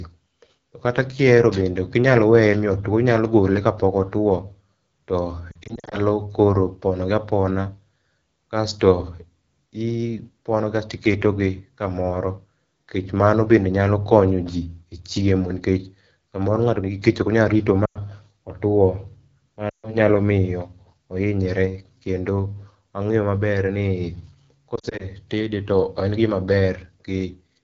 Kata kihero bende ok inya weye ma otwo inyalo gol kapok otwo inyalo koro pono gi apona asto ipono asto iketo gi kamoro kech bende mano bende nyalo konyo jii e chiemo nikech samoro ng'ato nigi kech onyalo rito mi otwo. Mano nyalo miyo ohinyre kendo wang'e maber ni kosetede to en gimaber gi